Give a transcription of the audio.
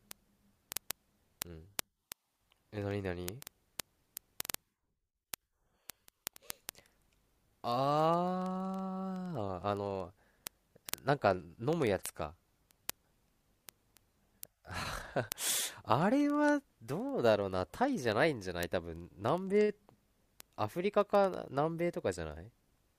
うんえなになにあーあのなんか飲むやつか あれはどうだろうなタイじゃないんじゃない多分南米アフリカか南米とかじゃない